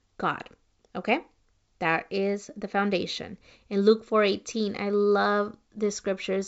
God. Okay? That is the foundation. In Luke 4:18, I love this scripture. It's